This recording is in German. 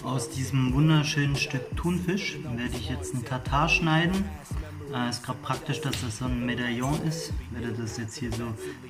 Aus diesem wunderschönen Stück Thunfisch werde ich jetzt einen Tartar schneiden. Es äh, ist gerade praktisch, dass das so ein Medaillon ist. Ich werde das jetzt hier so